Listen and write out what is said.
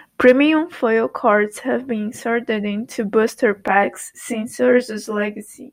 Premium foil cards have been inserted into booster packs since "Urza's Legacy".